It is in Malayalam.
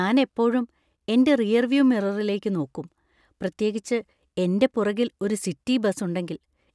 ഞാൻ എപ്പോഴും എന്‍റെ റിയർവ്യൂ മിററിലേക്ക് നോക്കും , പ്രത്യേകിച്ച് എന്‍റെ പുറകിൽ ഒരു സിറ്റി ബസ് ഉണ്ടെങ്കിൽ